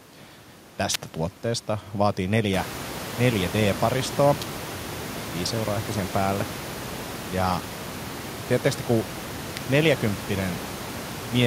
tästä tuotteesta. Vaatii neljä, 4 D-paristoa, 5 euroa ehkä siihen päälle. Ja tietysti kun 40 mies